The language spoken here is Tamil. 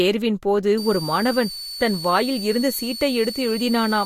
தேர்வின்போது, ஒரு மாணவன், தன் வாயில் இருந்து சீட்டை எடுத்து எழுதினானாம்